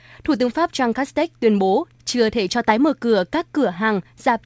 Thủ tướng Pháp Jean Castex tuyên bố chưa thể cho tái mở cửa các cửa hàng, dạp